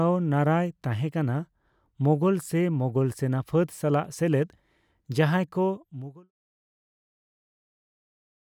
ᱠᱟᱨᱟᱩᱱᱟᱨᱟᱭ ᱛᱟᱦᱮᱸᱠᱟᱱᱟ ᱢᱚᱝᱜᱚᱞ ᱥᱮ ᱢᱚᱝᱜᱚᱞ ᱥᱮᱱᱟᱯᱷᱟᱹᱫ ᱥᱟᱞᱟᱜ ᱥᱮᱞᱮᱫ, ᱡᱟᱦᱟᱭᱠᱚ ᱛᱩᱜᱷᱚᱞᱚᱠ ᱮ ᱦᱤᱨᱠᱟᱹ ᱟᱠᱚ ᱛᱟᱦᱮᱸ,